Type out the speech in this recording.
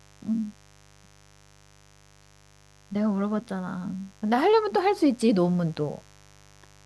응, 내가 물어봤잖아. 근데 하려면 또 할 수 있지, 놈은 또.